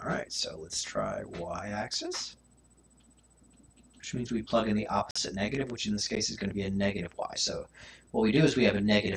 All right, so let's try y-axis, which means we plug in the opposite negative, which in this case is going to be a negative y. So what we do is we have a negative